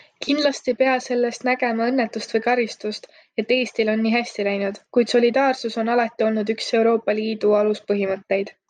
Kindlasti ei pea sellest nägema õnnetust või karistust, et Eestil on nii hästi läinud, kuid solidaarsus on alati olnud üks ELi aluspõhimõtteid.